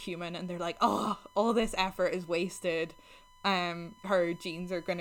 human and they're like oh all this effort is wasted um her genes are going